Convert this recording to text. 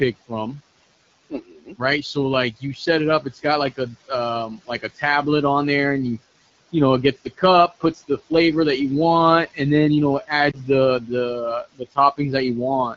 pick from. Mm-hmm. Right, so like you set it up, it's got like a um like a tablet on there, and you you know, it gets the cup, puts the flavor that you want, and then you know adds the the the toppings that you want.